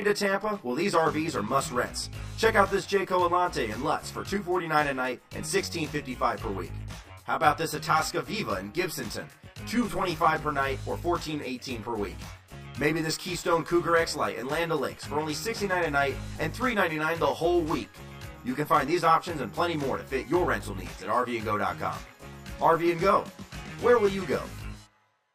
to Tampa? Well, these RVs are must rents. Check out this Jayco Alante in Lutz for $249 a night and $1655 per week. How about this Itasca Viva in Gibsonton? $225 per night or $1418 per week. Maybe this Keystone Cougar X Lite in Land Lakes for only $69 a night and $399 the whole week. You can find these options and plenty more to fit your rental needs at RVnGO.com. RV and Go. Where will you go?